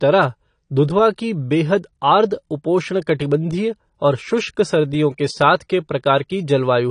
तरह, दुधवा की बेहद आर्द्र उपोष्णकटिबंधीय और शुष्क सर्दियों के साथ के प्रकार की जलवायु